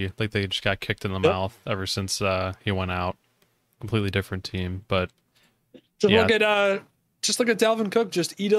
like they just got kicked in the yep. mouth ever since uh, he went out. Completely different team, but just yeah. look at uh, just look at Dalvin Cook just eat